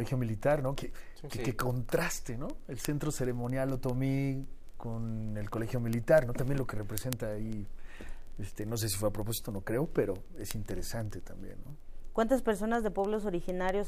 Colegio Militar, ¿no? Que, contraste, ¿no? El Centro Ceremonial Otomí con el colegio militar, ¿no? También lo que representa ahí, este, no sé si fue a propósito, no creo, pero es interesante también, ¿Cuántas personas de pueblos originarios